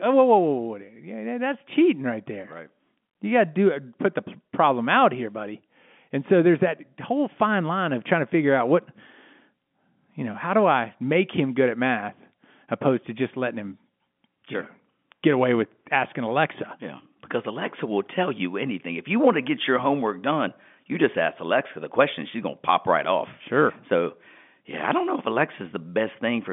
oh, whoa, whoa, whoa, whoa, yeah, that's cheating right there. Right. You got to do uh, put the problem out here, buddy. And so there's that whole fine line of trying to figure out what, you know, how do I make him good at math opposed to just letting him sure. Know, get away with asking Alexa. Yeah. Because Alexa will tell you anything. If you want to get your homework done, you just ask Alexa the question. She's going to pop right off. Sure. So, yeah, I don't know if Alexa's the best thing for